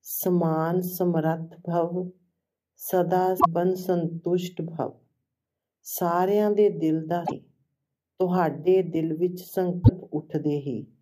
ਸਮਾਨ ਸਮਰੱਥ ਭਵ ਸਦਾ ਸੰਪਨ ਸੰਤੁਸ਼ਟ ਭਵ ਸਾਰਿਆਂ ਦੇ ਦਿਲ ਦਾ ਸਨੇਹ ਤੁਹਾਡੇ ਦਿਲ ਵਿੱਚ ਸੰਕਲਪ ਉੱਠਦੇ ਹੀ